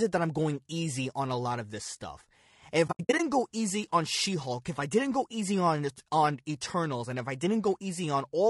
it that I'm going easy on a lot of this stuff? If I didn't go easy on She-Hulk, if I didn't go easy on on Eternals, and if I didn't go easy on all